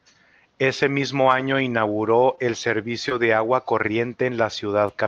Ese mismo año inauguró el servicio de agua corriente en la ciudad